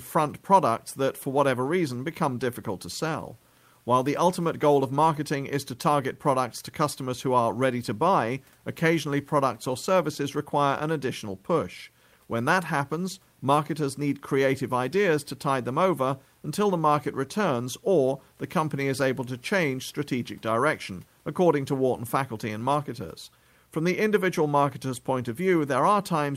confront products that, for whatever reason, become difficult to sell. While the ultimate goal of marketing is to target products to customers who are ready to buy, occasionally products or services require an additional push. When that happens, marketers need creative ideas to tide them over until the market returns or the company is able to change strategic direction, according to Wharton faculty and marketers. From the individual marketer's point of view, there are times